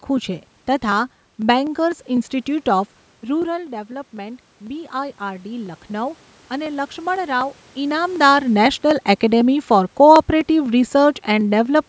માળખું છે તથા Bankers Institute of Rural Development BIRD, Lucknow અને Laxmanrao Inamdar National Academy for cooperative Research and development